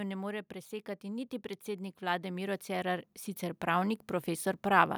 ne more presekati niti predsednik vlade Miro Cerar, sicer pravnik, profesor prava.